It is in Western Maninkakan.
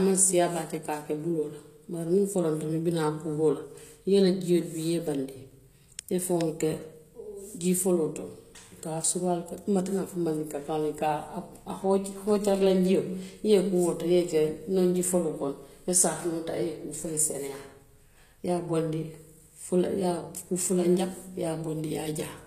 a maŋ baake ka a ke buloo la bari niŋ foloo to i bi naa kuuroo la niŋ i ye i la jio bee loondi, i ye feŋolu ke jii foloo to, suruwaalu ko, n batu n ŋa a fo mandinka kaŋo la, ka a hooji, hoocarilaŋ jio, i ye i kuu wo to i ye i ke nonjii foloo kono, i ye safunoo taa i ye i kuu fo i seneyaa. I ye a bondi, fulanjaŋo i ye a bondi, i ye a jaa.